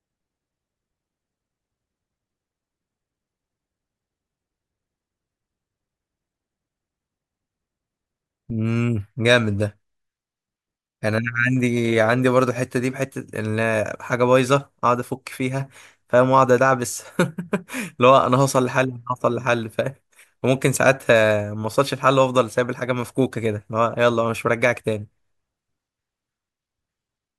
امم جامد ده يعني انا عندي عندي برضو الحته دي بحته ان حاجه بايظه اقعد افك فيها فاهم واقعد ادعبس اللي هو انا هوصل لحل انا هوصل لحل فاهم وممكن ساعتها ما اوصلش لحل وافضل سايب الحاجه مفكوكه كده اللي هو يلا أنا مش مرجعك تاني